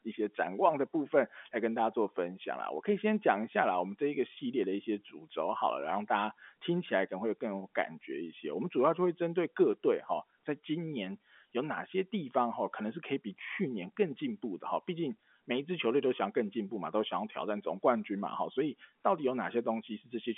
一些展望的部分来跟大家做分享啦。我可以先讲一下啦，我们这一个系列的一些主轴，好了，让大家听起来可能会更有感觉一些。我们主要就会针对各队哈。在今年有哪些地方哈，可能是可以比去年更进步的哈？毕竟每一支球队都想要更进步嘛，都想要挑战总冠军嘛哈。所以到底有哪些东西是这些